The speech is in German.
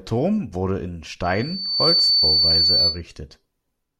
Turm wurde in Stein-Holz-Bauweise errichtet.